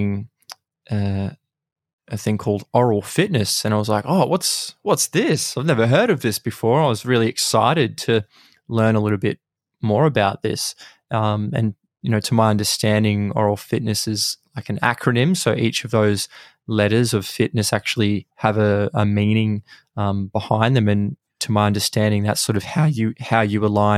uh, a thing called oral fitness, and I was like, "Oh, what's what's this? I've never heard of this before." I was really excited to learn a little bit more about this. Um, and you know, to my understanding, oral fitness is like an acronym, so each of those letters of fitness actually have a, a meaning um, behind them, and to my understanding, that's sort of how you how you align